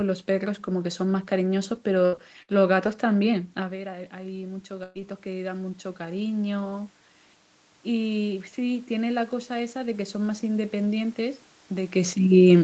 los perros como que son más cariñosos, pero los gatos también. A ver, hay, hay muchos gatitos que dan mucho cariño y sí, tiene la cosa esa de que son más independientes, de que si